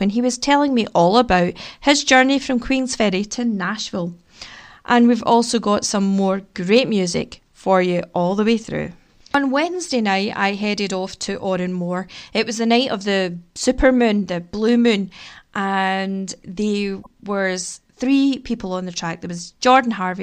when he was telling me all about his journey from Queensferry to Nashville. And we've also got some more great music for you all the way through. On Wednesday night, I headed off to Moor. It was the night of the supermoon, the blue moon, and there was three people on the track. There was Jordan Harvey